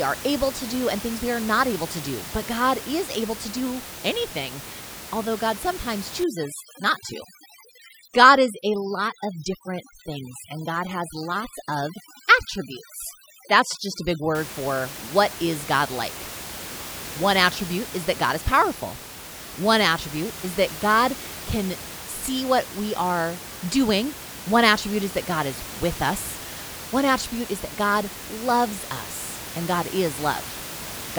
are able to do and things we are not able to do, but God is able to do anything, although God sometimes chooses not to. God is a lot of different things, and God has lots of attributes. That's just a big word for what is God like. One attribute is that God is powerful. One attribute is that God can see what we are doing. One attribute is that God is with us. One attribute is that God loves us, and God is love.